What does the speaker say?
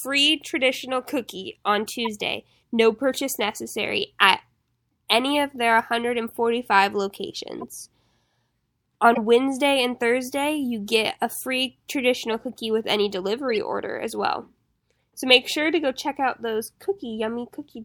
free traditional cookie on Tuesday. No purchase necessary at any of their 145 locations. On Wednesday and Thursday, you get a free traditional cookie with any delivery order as well. So make sure to go check out those cookie, yummy cookie